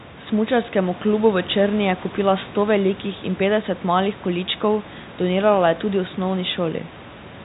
Smučarskemu klubu v Črni je kupila sto velikih in petdeset malih količkov, donirala je tudi osnovni šoli.